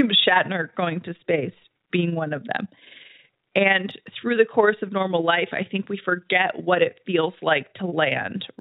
Shatner going to space being one of them. And through the course of normal life, I think we forget what it feels like to land